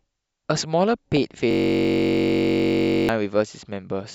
a smaller paid Facebook aligned with us its members